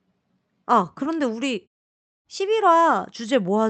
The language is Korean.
아, 그런데 우리 11화 주제 뭐